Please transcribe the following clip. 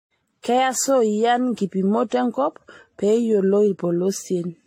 Keyaa sooiyian nkipimot enkop pee eyiolou ilpolosien